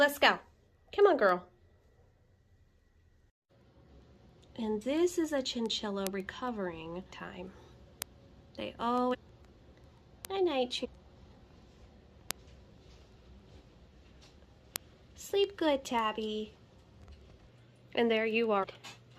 let's go. Come on, girl. And this is a chinchilla recovering playtime. They always Night night, Sleep good, Tabby. And there you are